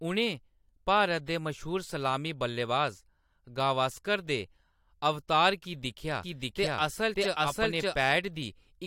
उʼनें भारत दे मश्हूर सलामी बल्लेबाज गावस्कर दे अवतार गी दिक्खेआ, ते असल च अपने पैड दी